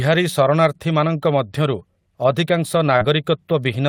ବିହାରୀ ଶରଣାର୍ଥୀମାନଙ୍କ ମଧ୍ୟରୁ ଅଧିକାଂଶ ନାଗରିକତ୍ୱବିହୀନ